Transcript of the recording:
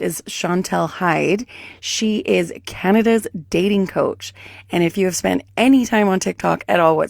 is Chantal Heide. She is Canada's dating coach. And if you have spent any time on TikTok at all